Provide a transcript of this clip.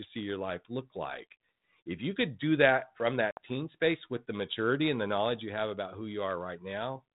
see your life look like if you could do that from that teen space with the maturity and the knowledge you have about who you are right now